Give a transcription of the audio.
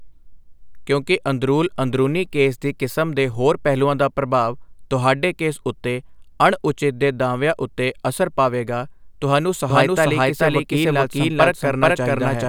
ਕਿਉਂਕਿ ਅੰਦਰੂਲ ਅੰਦਰੂਨੀ ਕੇਸ ਦੀ ਕਿਸਮ ਦੇ ਹੋਰ ਪਹਿਲੂਆਂ ਦਾ ਪ੍ਰਭਾਵ ਤੁਹਾਡੇ ਕੇਸ ਉੱਤੇ ਅਣਉਚਿਤ ਦੇ ਦਾਅਵਿਆਂ ਉੱਤੇ ਅਸਰ ਪਾਵੇਗਾ ਤੁਹਾਨੂੰ ਸਹਾਇਤਾ ਲਈ ਕਿਸੇ ਵਕੀਲ ਨਾਲ ਸੰਪਰਕ ਕਰਨਾ ਚਾਹੀਦਾ ਹੈ।